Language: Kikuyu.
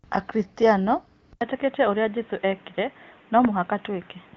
Akristiano metĩkĩtie ũrĩa Jesũ eekire no muhaka twĩke